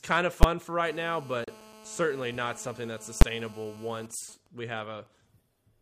kind of fun for right now, but certainly not something that's sustainable once we have a